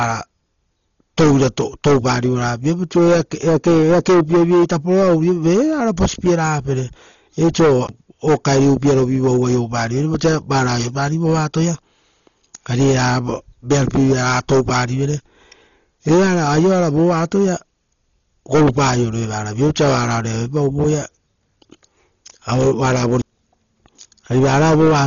touvira touparivere. Viapau osio eake upiavi-vai taporo uriopapere; e-eva ora posipie ragapere, viapau oisio o-upiarovu ouparivere vosa varao aiopari vova atoia. Uvare evara aioara vova atoia, ari gorupa aioroa evara, viapau oisio ra varao re auepau vova Ari varao vova